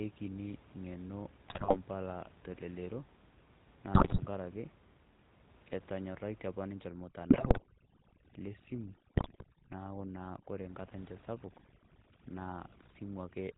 Keekini eng'eno oombala telelero naa tenkaraki etonyorraitie apa ninche ormutandao leSimu neeku naa ore enkata enye sapuk naa esimu ake ninche